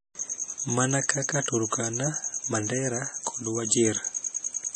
Mana kaka Turkana, Mandera, kod Wajir,